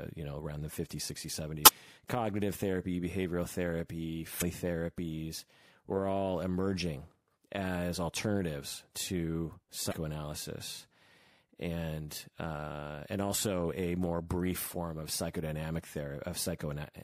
you know, around the 50s, 60s, 70s. Cognitive therapy, behavioral therapy, family therapies were all emerging as alternatives to psychoanalysis and uh, and also a more brief form of psychodynamic therapy of psychoanalysis.